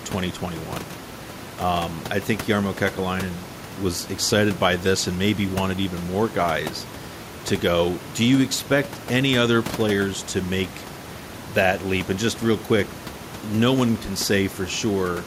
2021. Um, I think Jarmo Kekalainen was excited by this and maybe wanted even more guys to go. Do you expect any other players to make that leap? And just real quick, no one can say for sure